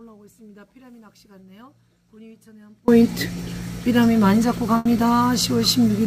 포인트. 피라미 많이 잡고 갑니다. 10월 16일입니다.